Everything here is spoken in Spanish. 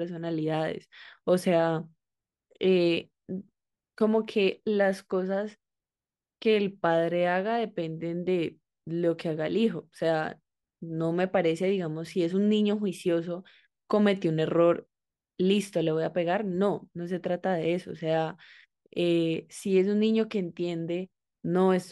personalidades. O sea, eh, como que las cosas que el padre haga dependen de lo que haga el hijo. O sea, no me parece, digamos, si es un niño juicioso, cometió un error, listo, le voy a pegar. No, no se trata de eso. O sea, eh, si es un niño que entiende, no, esto